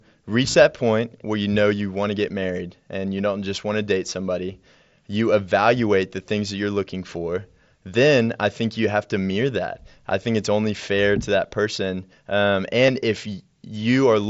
– reach that point where you know you want to get married and you don't just want to date somebody, you evaluate the things that you're looking for. Then I think you have to mirror that. I think it's only fair to that person. Um, and if you are